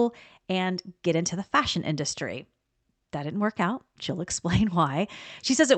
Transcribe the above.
and get into the fashion industry. That didn't work out. She'll explain why. She says it